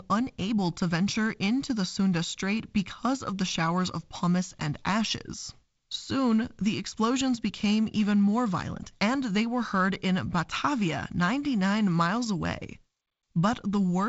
unable to venture into the Sunda Strait because of the showers of pumice and ashes. Soon, the explosions became even more violent, and they were heard in Batavia, 99 miles away. But the worst